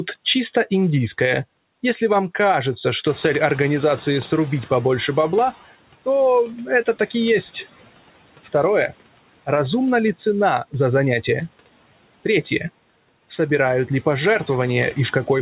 чисто индийское. Если вам кажется, что цель организации срубить побольше бабла, то это так и есть. Второе. Разумна ли цена за занятие? Третье собирают ли пожертвования и в какой